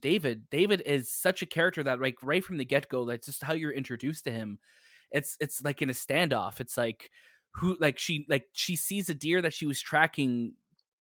David, David is such a character that like right from the get-go that's just how you're introduced to him it's it's like in a standoff. It's like who like she like she sees a deer that she was tracking